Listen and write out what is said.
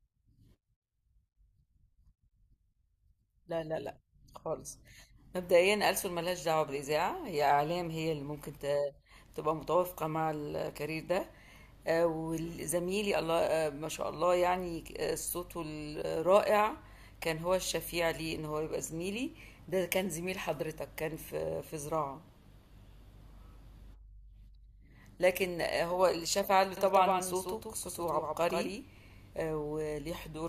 لا لا لا خالص مبدئيا ألسن ملهاش دعوة بالإذاعة هي إعلام هي اللي ممكن ت- تبقى متوافقة مع الكارير ده آه، وزميلي الله آه، ما شاء الله يعني آه، صوته الرائع كان هو الشفيع لي إن هو يبقى زميلي ده كان زميل حضرتك كان في في زراعة لكن هو اللي شاف علي طبعًا صوته، صوته عبقري آآ وليه حضور